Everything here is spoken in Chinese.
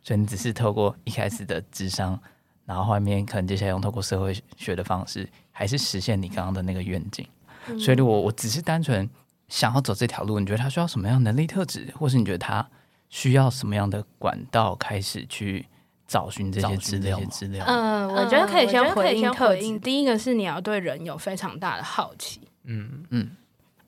所以你只是透过一开始的智商。然后后面可能接下来用透过社会学的方式，还是实现你刚刚的那个愿景。所以，我我只是单纯想要走这条路，你觉得他需要什么样能力特质，或是你觉得他需要什么样的管道开始去找寻这些资料吗？呃，我觉得可以先回应特质。第一个是你要对人有非常大的好奇。嗯嗯。